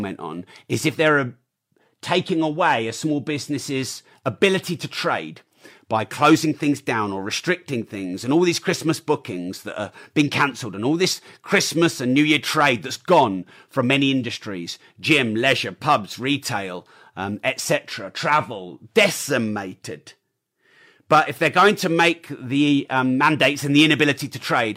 comment on is if they're uh, taking away a small business's ability to trade, by closing things down or restricting things and all these Christmas bookings that are being cancelled and all this Christmas and New Year trade that's gone from many industries gym, leisure, pubs, retail, um, etc., travel, decimated. But if they're going to make the um, mandates and the inability to trade,